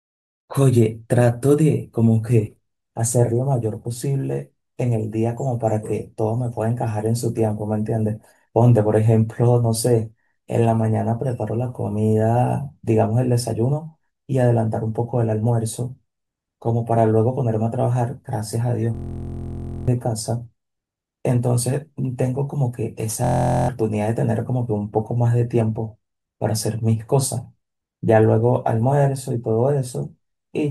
Oye, trato de como que hacer lo mayor posible en el día como para que todo me pueda encajar en su tiempo, ¿me entiendes? Ponte, por ejemplo, no sé, en la mañana preparo la comida, digamos el desayuno, y adelantar un poco el almuerzo, como para luego ponerme a trabajar. Gracias a Dios desde casa. Entonces tengo como que esa oportunidad de tener como que un poco más de tiempo para hacer mis cosas. Ya luego almuerzo y todo eso. Y